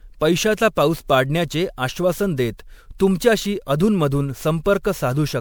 पैशाचा पाऊस पाडण्याचे आश्वासन देत तुमच्याशी अधूनमधून संपर्क साधू